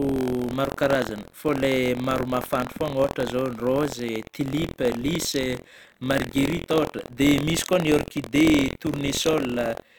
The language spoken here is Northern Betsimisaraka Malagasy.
maro, maro karazagna fô le maro mafantatra fô, ôhatry zao: rôzy, tulipe, lisy, margerita ôhatra, dia misy koa ny orkide, tornesôla,